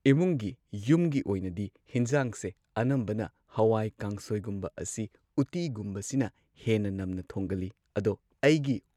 ꯏꯃꯨꯡꯒꯤ ꯌꯨꯝꯒꯤ ꯑꯣꯏꯅꯗꯤ ꯍꯤꯟꯖꯥꯡꯁꯦ ꯑꯅꯝꯕꯅ ꯍꯋꯥꯏ ꯀꯥꯡꯁꯣꯏꯒꯨꯝꯕ ꯑꯁꯤ ꯎꯠꯇꯤꯒꯨꯝꯕꯁꯤꯅ ꯍꯦꯟꯅ ꯅꯝꯅ ꯊꯣꯡꯒꯜꯂꯤ ꯑꯗꯣ ꯑꯩꯒꯤ